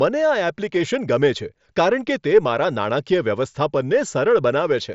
મને આ એપ્લિકેશન ગમે છે, કારણ કે તે મારા નાણાકીય વ્યવસ્થાપનને સરળ બનાવે છે.